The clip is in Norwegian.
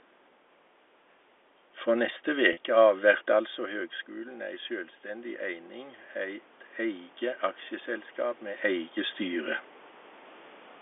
Frå neste veke av vert altså høgskulen ei sjølvstendig eining, eit eige aksjeselskap med eige styre.